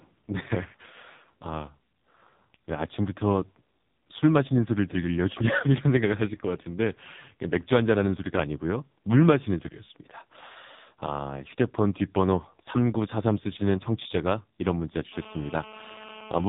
네. 아, 왜 아침부터 술 마시는 소리를 들려주냐 이런 생각을 하실 것 같은데 맥주 한 잔 하는 소리가 아니고요. 물 마시는 소리였습니다. 아, 휴대폰 뒷번호 3943 쓰시는 청취자가 이런 문자 주셨습니다. 아,